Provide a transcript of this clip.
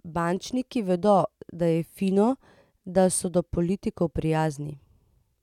Bančniki vedo, da je fino, da so do politikov prijazni.